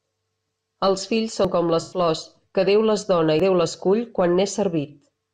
Els fills són com les flors, que Déu les dóna i Déu les cull quan n'és servit.